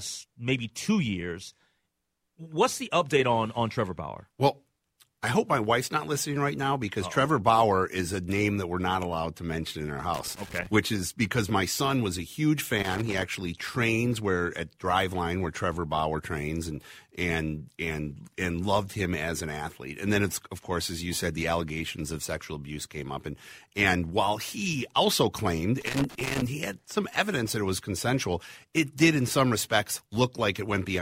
maybe two years. What's the update on on Trevor Bauer? Well, I hope my wife's not listening right now because Uh-oh. Trevor Bauer is a name that we're not allowed to mention in our house. Okay. Which is because my son was a huge fan. He actually trains where at Driveline where Trevor Bauer trains and and and and loved him as an athlete. And then it's of course as you said the allegations of sexual abuse came up and and while he also claimed and and he had some evidence that it was consensual, it did in some respects look like it went